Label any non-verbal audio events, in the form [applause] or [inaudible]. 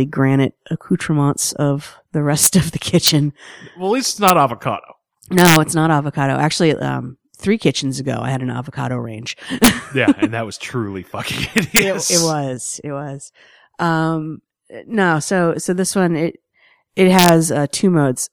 granite accoutrements of the rest of the kitchen. Well, at least it's not avocado. No, it's not avocado. Actually, um, three kitchens ago, I had an avocado range. [laughs] yeah, and that was truly fucking [laughs] hideous. It, it was. It was. Um, no, so so this one it it has uh, two modes.